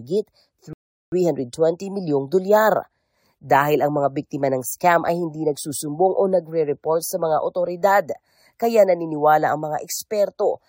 mahigit 320 milyong dolyar. Dahil ang mga biktima ng scam ay hindi nagsusumbong o nagre-report sa mga otoridad, kaya naniniwala ang mga eksperto